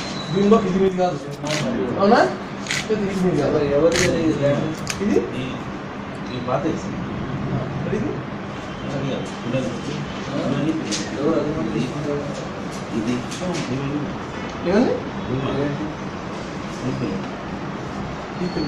దీంట్లో ఇది మీది కాదు అవునా ఇది మీది కాదు ఎవరు ఇది ఈ బాధ ఇది ఏమండి ఇది దీంట్లో